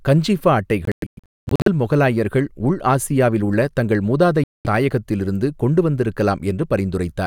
கஞ்சிஃபா அட்டைகளை முதல் மொகலாயர்கள் உள் ஆசியாவில் உள்ள தங்கள் மூதாதையர் தாயகத்திலிருந்து கொண்டு வந்திருக்கலாம் என்று பரிந்துரைத்தார்.